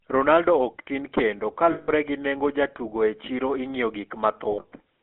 Ronaldo ok tin kendokaluore gi nengo jatugo e chiroing'iyo gik mathoth.